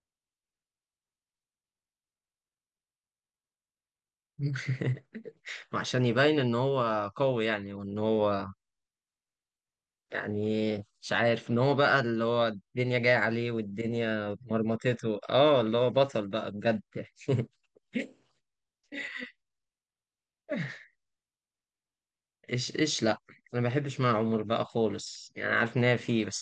عشان يبين ان هو قوي يعني وان هو يعني مش عارف ان هو بقى اللي هو الدنيا جاية عليه والدنيا مرمطته اه اللي هو بطل بقى بجد ايش ايش لا انا ما بحبش مع عمر بقى خالص يعني عارف ان هي فيه بس